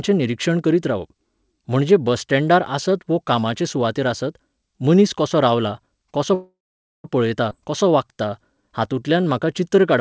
निरिक्षण करीत रावप. म्हणजे बस स्टँडार आसत वो कामाचे सुवातेर आसत, मनीस कसो रावला, कसो पळयता, कसो वागता, हातूंतल्यान म्हाका चित्र